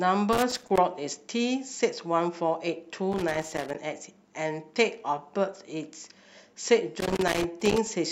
number square is T six one four eight two nine seven S and date of birth is six June nineteen six